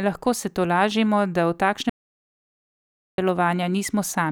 Lahko se tolažimo, da v takšnem delovanja nismo